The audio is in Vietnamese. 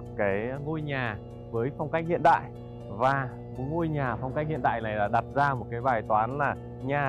cái ngôi nhà với phong cách hiện đại và một ngôi nhà phong cách hiện đại này là đặt ra một cái bài toán là nhà